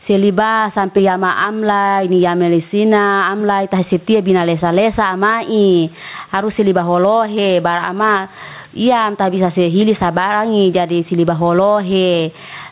selibas sampe yama amlay ni ya melai sina amlai ta hesi tia bina lesa lesa, amai. Harus silibaholohe bara ama, iyam ta bisa seihili sabarangi, jadi silibaholohe.